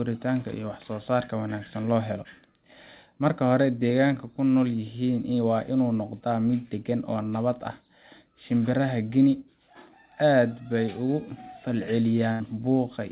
koritaan iyo wax-soo-saar wanaagsan loo helo. Marka hore, deegaanka ay ku nool yihiin waa inuu noqdaa mid degan oo nabad ah. Shimbiraha Guinea aad bay uga falceliyaan buuqa